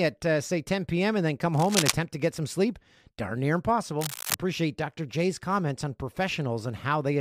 at, uh, say, 10 p.m. and then come home and attempt to get some sleep? Darn near impossible. Appreciate Dr. J's comments on professionals and how they